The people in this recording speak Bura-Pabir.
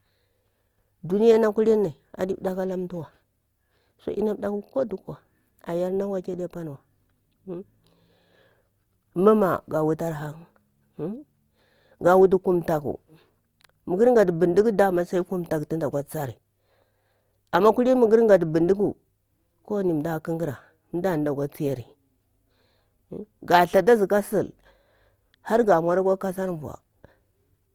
duniya na kulini adi ƙakkuwa sudina ƙakku ko dukuwa zaman na waci adepariwa muma ga wutari hang ga wutu kam thaku mugher ghatu bindigu kam thaku antu mda kwa tsari amma kulin mu ghar gatu bindiga mda antu nda kwa tsiyari ga thafazi ka sil har kasar vu